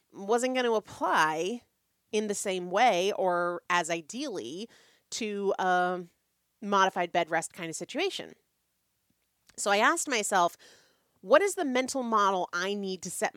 wasn't going to apply in the same way or as ideally to a modified bed rest kind of situation. So I asked myself, what is the mental model I need to set